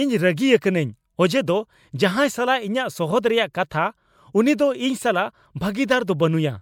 ᱤᱧ ᱨᱟᱹᱜᱤ ᱟᱠᱟᱱᱟᱹᱧ ᱚᱡᱮ ᱫᱚ ᱡᱟᱦᱟᱭ ᱥᱟᱞᱟᱜ ᱤᱧᱟᱹᱜ ᱥᱚᱦᱚᱫ ᱨᱮᱭᱟᱜ ᱠᱟᱛᱷᱟ ᱩᱱᱤ ᱫᱚ ᱤᱧ ᱥᱟᱞᱟᱜ ᱵᱷᱟᱹᱜᱤᱫᱟᱨ ᱫᱚ ᱵᱟᱹᱱᱩᱭᱟ ᱾